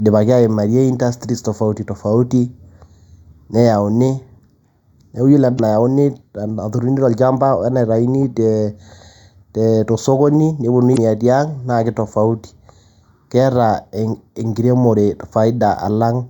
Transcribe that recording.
eidimaki aimie indansries tofauti, neyauni. neaku ore endaa naturuni tolchamba oe naitayuni to sokoni nepuonuni aitumia tiang' naa keeta tofauti. Keeta enkiremore faida alang'